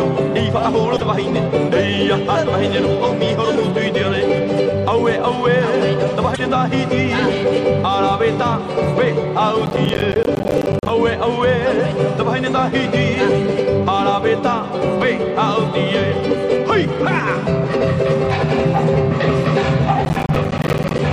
if I hold the bahini, hey, at the bahini, oh me, oh me, do it in. Oh we, oh we hidi da hidi Ara we da we au tie Awe awe da hidi da hidi Ara we da we au tie Hei ha!